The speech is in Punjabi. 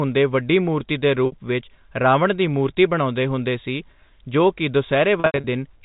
ਹੁੰਦੇ ਵੱਡੀ ਮੂਰਤੀ ਦੇ ਰੂਪ ਵਿੱਚ ਰਾਵਣ ਦੀ ਮੂਰਤੀ ਬਣਾਉਂਦੇ ਹੁੰਦੇ ਸੀ ਜੋ ਕਿ ਦੁਸਹਿਰੇ ਵਾਲੇ ਦਿਨ